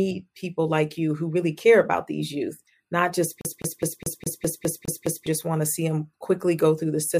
need people like you who really care about these youth, not just just want to see them quickly go through the